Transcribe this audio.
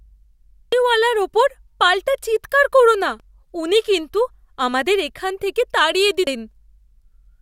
বাড়িওয়ালার ওপর পাল্টা চিৎকার কোরো উনি কিন্তু আমাদের এখান থেকে তাড়িয়ে দিতে পারেন।